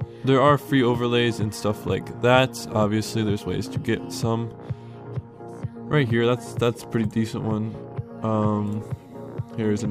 there are free overlays and stuff like that. Obviously, there's ways to get some. Right here, that's that's pretty decent one. Um, here's